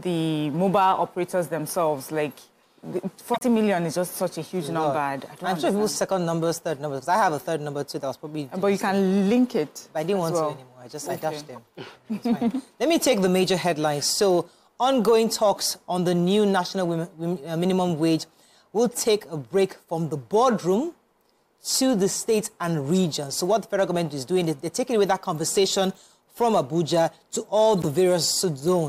the mobile operators themselves, like 40 million is just such a huge yeah. number. I am sure people's second numbers, third numbers, because I have a third number too that was probably... But you can link it. But I didn't want well. to anymore. I just, okay. I dashed them. Let me take the major headlines. So ongoing talks on the new national uh, minimum wage will take a break from the boardroom to the states and regions. So what the federal government is doing is they're taking away that conversation from Abuja to all the various zones.